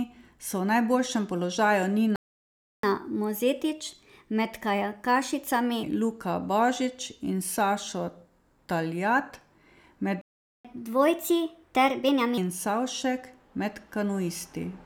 so v najboljšem položaju Nina Mozetič med kajakašicami, Luka Božič in Sašo Taljat med dvojci ter Benjamin Savšek med kanuisti.